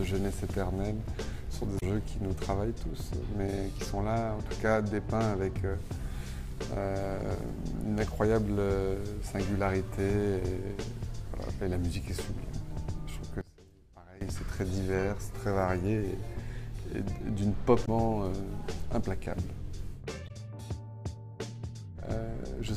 de jeunesse éternelle, sont des enjeux qui nous travaillent tous, mais qui sont là, en tout cas dépeints avec euh, euh, une incroyable singularité. Et, la musique est sublime. Je trouve que c'est pareil, c'est très divers, très varié, et, d'une pop absolument implacable. je